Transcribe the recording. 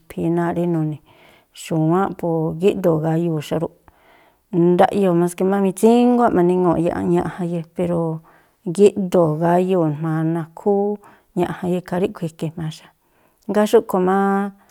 mixphi náa̱ꞌ rí nuni̱. Xu̱wáánꞌ po gíꞌdoo̱ gayuu̱ xa rú, ndaꞌyoo̱ maske má mitsínguá ma̱niŋuu̱ꞌ ya̱ꞌ ña̱ꞌjanye, pero gíꞌdoo̱ gayuu̱ jma̱a nakhúú ña̱ꞌjanye, ikhaa ríꞌkhui̱ e̱ke̱ jma̱a xa. Jngáa̱ xúꞌkhui̱ má